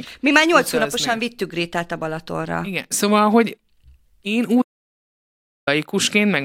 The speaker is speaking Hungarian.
Mi már nyolc hónaposan vittük Grétát a Balatonra. Igen, szóval, hogy én úgy laikusként, meg